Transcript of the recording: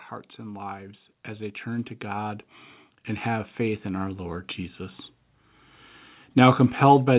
hearts and lives as they turn to God and have faith in our Lord Jesus. Now compelled by